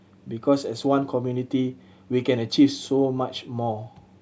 because as one community we can achieve so much more